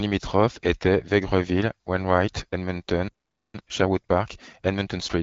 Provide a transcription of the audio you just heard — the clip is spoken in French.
limitrophes étaient Vegreville—Wainwright, Edmonton—Sherwood Park, Edmonton—St.